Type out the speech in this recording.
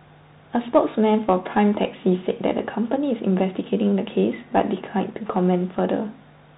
a spokesman for Prime Taxi said that the company is investigating the case but declined to comment further